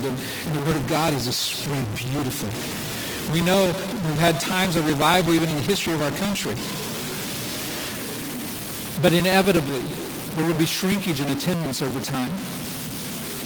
and, and the Word of God has just spread beautifully. We know we've had times of revival even in the history of our country. But inevitably, there will be shrinkage in attendance over time.